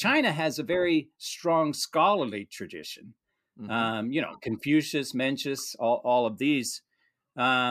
China has a very strong scholarly tradition. Mm-hmm. Um, you know, Confucius, Mencius, all, all of these. Um,